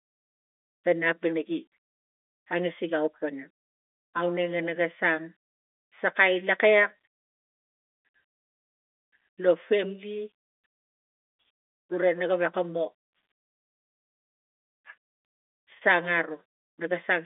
ga nap inagi angasik aupana aurege ga sang sakai lakeak lo pamili ure re gewek ga mo sang aro lo ga sang